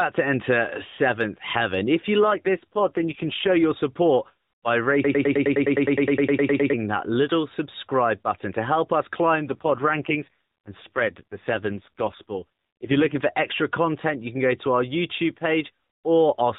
about to enter seventh heaven. If you like this pod, then you can show your support by rating hitting that little subscribe button to help us climb the pod rankings and spread the Sevens gospel. If you're looking for extra content, you can go to our YouTube page or our